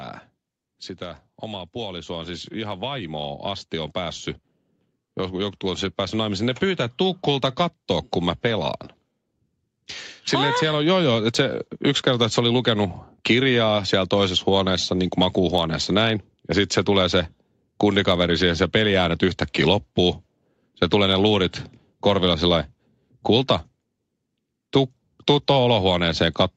– sitä omaa puolisoa, siis ihan vaimoa asti on päässyt, jos joku on päässyt naimisiin, ne pyytää tukkulta kattoa, kun mä pelaan. Silleen, että siellä on, joo joo, että se yksi kerta, että se oli lukenut kirjaa siellä toisessa huoneessa, niin kuin makuuhuoneessa näin. Ja sitten se tulee se kundikaveri siihen, se peliäänet yhtäkkiä loppuu. Se tulee ne luurit korvilla sillä kulta, tuu, tuu olohuoneeseen katsoa,